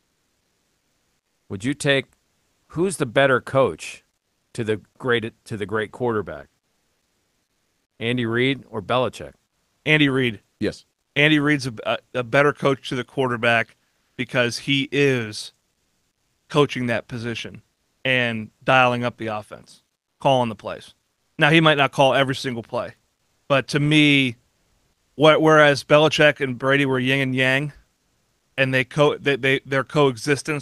Would you take who's the better coach to the great to the great quarterback? Andy Reid or Belichick? Andy Reid. Yes. Andy Reid's a, a better coach to the quarterback because he is coaching that position and dialing up the offense, calling the plays. Now he might not call every single play, but to me, whereas Belichick and Brady were yin and yang, and they co they, they their coexistence